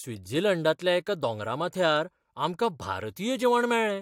स्वित्झर्लंडांतल्या एका दोंगरा माथ्यार आमकां भारतीय जेवण मेळ्ळें.